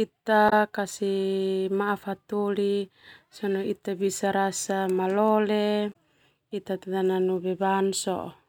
Ita kasih maaf hataholi sona ita rasa malole ita tananu beban.